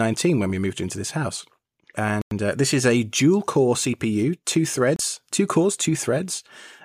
2019 when we moved into this house. And uh, this is a dual core CPU, two threads, two cores, two threads,